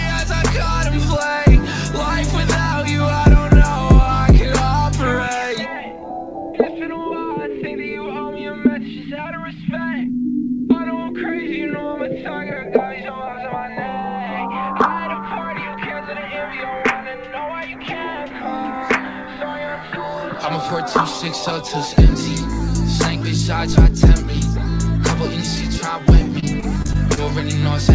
crazy, you know I'm a tiger. Got these arms on my neck. I had a party, you the interview. I to know why you can't come. Sorry, I'm I'm a 426 bitch, I try to tempt me. Couple she try with me. You already know it's